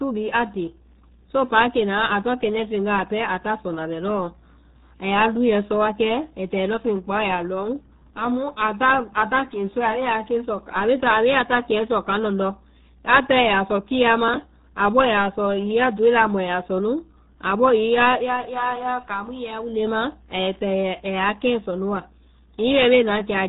súu bhii a te. So páakenaã a tɔŋ kɛndɛ́ feŋ wa a ta sɔna bɛ lɔɔ, a ya luuɛ sɔ wa kɛ, ai ta ai lɔŋfeŋ kpao a ya lɔŋ, amu a ta keŋ sɔɛ, a bee a ta keŋɛ sɔ kaŋ lɔndɔ́. a tae a ya sɔ kiyaa ma. abɔɔ a ya sɔ, hiŋi ya dooe laa mu a ya bɔɔ sɔ nu, abɔ ya kaŋ mu i ya wunde ma ai ta a yaa keŋɛ sɔ nu wa, ya tie bee na kɛ a